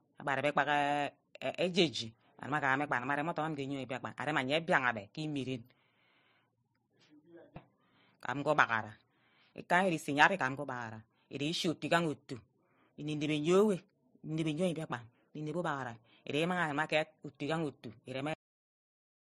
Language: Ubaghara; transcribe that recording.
agba reme gbagha eje-je agama agume gba agubo arem ordom mor ordimo gba ke eyio mbiakpan aye mbiaha abe ke imeren amin ke ubaghara italist iye wor ari igam ke ubaghera ereshi egaha otu ini yourweh, nnimi ye mbiakpan inimi ubaghara ke imang aguma aged ke otu igaha otu ireme